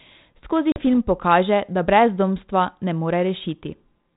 Skozi film pokaže, da brezdomstva ne more rešiti.